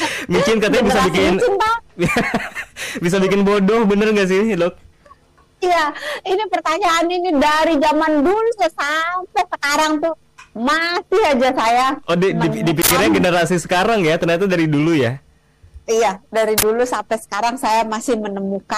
micin katanya Generasi bisa bikin micin, bisa bikin bodoh bener gak sih dok Iya, ini pertanyaan ini dari zaman dulu sampai sekarang tuh masih aja saya. Oh, di, di, dipikirnya generasi sekarang ya, ternyata dari dulu ya. Iya, dari dulu sampai sekarang saya masih menemukan